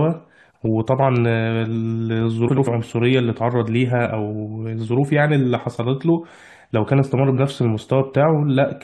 وطبعا آه، الظروف العنصرية اللي اتعرض ليها او الظروف يعني اللي حصلت له لو كان استمر بنفس المستوى بتاعه لا